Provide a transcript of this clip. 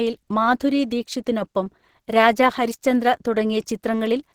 മാധുരി ദീക്ഷിത്തിനൊപ്പം രാജാ ഹരിശ്ചന്ദ്ര തുടങ്ങിയ ചിത്രങ്ങളിൽ